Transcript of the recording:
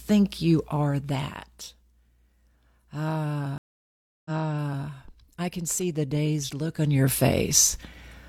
think you are that. Ah, I can see the dazed look on your face.